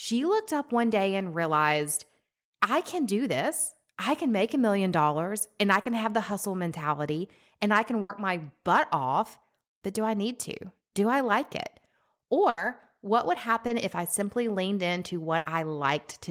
she looked up one day and realized, I can do this. I can make a million dollars and I can have the hustle mentality and I can work my butt off, but do I need to? Do I like it? Or what would happen if I simply leaned into what I liked to